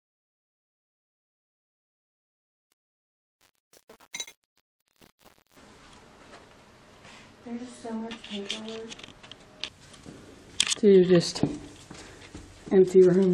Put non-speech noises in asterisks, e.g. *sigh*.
*sighs* It's locked. There's so much paperwork. These are just empty rooms.